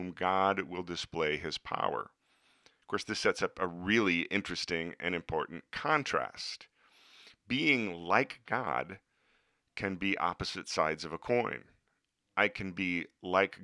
God will display his power. Of course, this sets up a really interesting and important contrast. Being like God can be opposite sides of a coin. I can be like